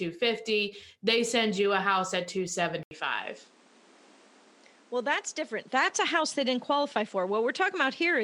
250. They send you a house at 275. Well, that's different. That's a house they didn't qualify for. What we're talking about here